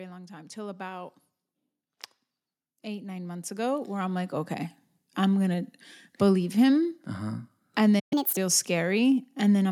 long time, till about eight, nine months ago, where I'm like, okay, I'm going to believe him. Uh-huh and then it's still scary and then i'm